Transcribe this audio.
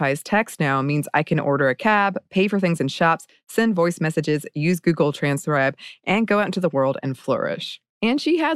text now means I can order a cab, pay for things in shops, send voice messages, use Google Transcribe, and go out into the world and flourish. And she has